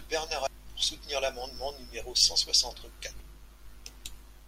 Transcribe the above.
Bernard pour soutenir l’amendement numéro cent soixante-quatre.